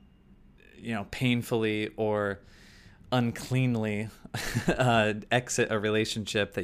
you know painfully or uncleanly uh, exit a relationship that